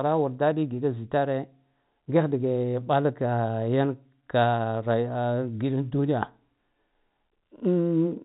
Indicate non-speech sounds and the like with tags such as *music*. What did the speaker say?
yiɗa zitare ngikh dige ɓalaka yank ya *hesitation* ngiɗa kuniya *hesitation* in